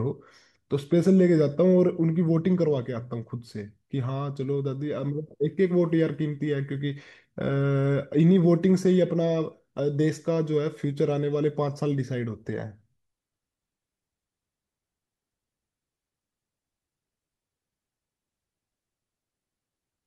हो तो स्पेशल लेके जाता हूँ और उनकी वोटिंग करवा के आता हूँ खुद से कि हाँ चलो दादी अब एक एक वोट यार कीमती है क्योंकि अ, इन्हीं वोटिंग से ही अपना अ, देश का जो है फ्यूचर आने वाले पाँच साल डिसाइड होते हैं